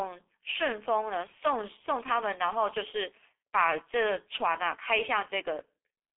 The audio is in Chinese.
用顺风呢送送他们，然后就是把这船啊开向这个